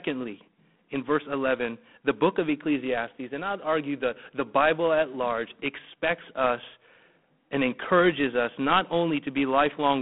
secondly, in verse 11, the book of Ecclesiastes, and I'd argue the, the Bible at large, expects us and encourages us not only to be lifelong